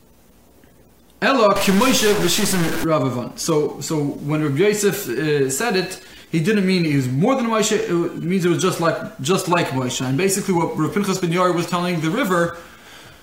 Ella Kimoisha Vishisan Ravavan. So so when Rabbi Yosef uh, said it, he didn't mean it was more than Moshe. It means it was just like just like Moshe. And basically, what Rav Pinchas Ben Yair was telling the river